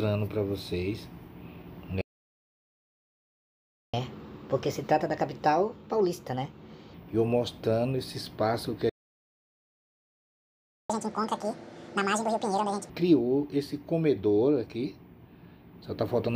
para vocês, né? Porque se trata da capital paulista, né? E eu mostrando esse espaço que a gente encontra aqui na margem do Rio Pinheiro, onde a gente criou esse comedor aqui. Só tá faltando